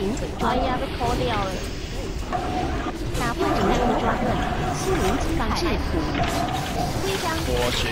灵哎呀，被拖掉了。打怪不亏，抓怪。全面制服。徽章。我绝